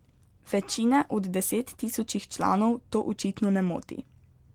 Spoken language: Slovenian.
Večine od desettisočih članov to očitno ne moti.